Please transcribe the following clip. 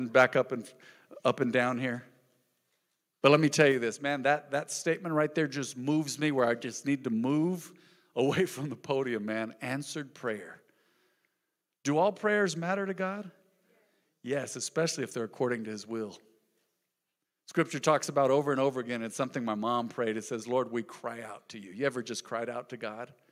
back up and up and down here. But let me tell you this, man, that, that statement right there just moves me where I just need to move away from the podium, man. Answered prayer. Do all prayers matter to God? Yes, especially if they're according to His will. Scripture talks about over and over again. It's something my mom prayed. It says, Lord, we cry out to you. You ever just cried out to God?